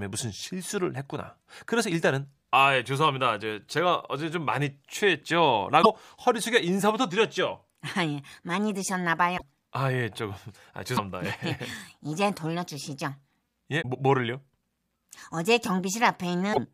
무슨 실수를 했구나. 그래서 일단은 아, 예, 죄송합니다. 제, 제가 어제 좀 많이 취했죠. 라고 허리 숙여 인사부터 드렸죠. 아, 예. 많이 드셨나 봐요. 아, 예, 조금. 아, 죄송합니다. 예. 이제 돌려주시죠. 예, 뭐, 뭐를요? 어제 경비실 앞에 있는